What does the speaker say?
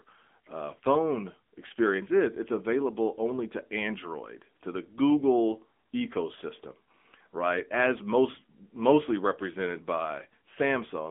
uh, phone experience is, it's available only to Android, to the Google ecosystem, right? As most mostly represented by Samsung,